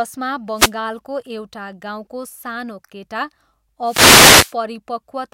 जसमा बङ्गालको एउटा गाउँको सानो केटा अपूको परिपक्वताको